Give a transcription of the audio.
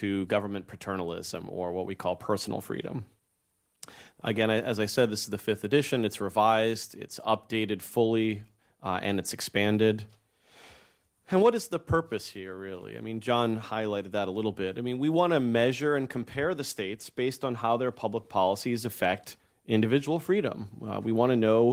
to government paternalism or what we call personal freedom. Again, as I said, this is the fifth edition. It's revised, it's updated fully, uh, and it's expanded. And what is the purpose here, really? I mean, John highlighted that a little bit. I mean, we want to measure and compare the states based on how their public policies affect individual freedom. Uh, we want to know